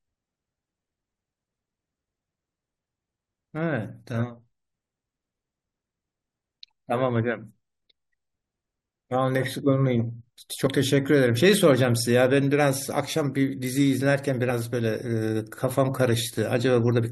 Ha, tamam. Tamam hocam. Tamam Lexicon Çok teşekkür ederim. Şeyi soracağım size ya ben biraz akşam bir dizi izlerken biraz böyle e, kafam karıştı. Acaba burada bir